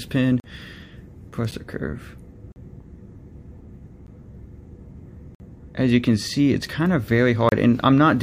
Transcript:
pin, the curve. As you can see, it's kind of very hard, and I'm not